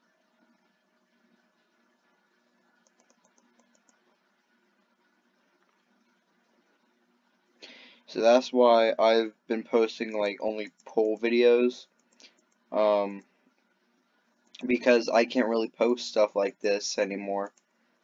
So that's why I've been posting like only poll videos. Um, because I can't really post stuff like this anymore.